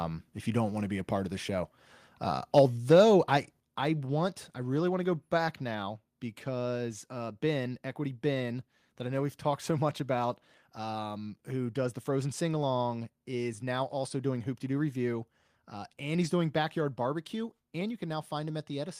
um, if you don't want to be a part of the show. Uh, although I, I want, I really want to go back now because uh, Ben, Equity Ben, that I know we've talked so much about, um, who does the Frozen sing along, is now also doing Hoop-Dee-Doo Revue. Uh, and he's doing backyard barbecue, and you can now find him at the Edison.